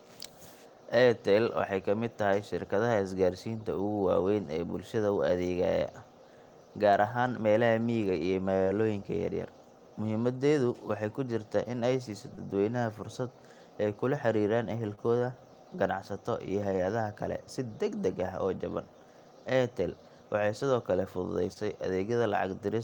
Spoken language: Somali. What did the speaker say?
cs]Airtel waxay ka mid tahay shirkadaha isgaarsiinta ugu waaweyn ee bulshada u adeegaya, gaar ahaan meelaha miyiga iyo magaalooyinka yaryar. Muhiimadeedu waxay ku jirtaa in ay siiso dadweynaha fursad ay kula xiriiraan ehelkooda, ganacsato, iyo hay’adaha kale si degdeg ah oo jaban. Airtel waxay sidoo kale fududeysay adeegyada lacag dirista